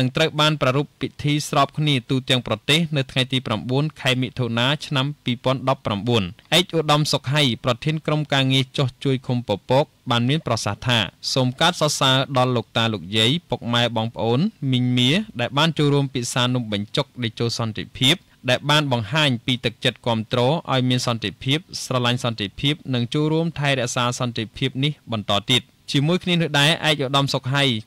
ិងត្រូវបានប្រារព្ធពិធីស្របគ្នាទូទាំងប្រទេស នៅថ្ងៃទី9ខែមិថុនាឆ្នាំ2019ឯកឧត្តមសុខហៃប្រធានក្រុមការងារចោះជួយឃុំពពក បានមានប្រសាសន៍ថាសូមកាត់សរសើរដល់លោកតាលោកយាយពុកម៉ែបងប្អូនមីងមៀដែលបានចូលរួមពិសានុំបញ្ចុកដេជោសន្តិភាពដែលបានបង្ហាញ ពីទឹកចិត្តគាំទ្រឲ្យមានសន្តិភាពស្រឡាញ់សន្តិភាពនិងចូលរួមថែរក្សាសន្តិភាពនេះបន្តទៀតជាមួយគ្នានេះដែរឯកឧត្តមសុខហៃ